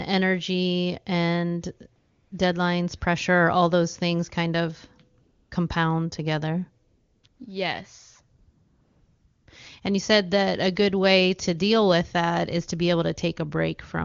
energy and deadlines, pressure, all those things kind of compound together. Yes. And you said that a good way to deal with that is to be able to take a break from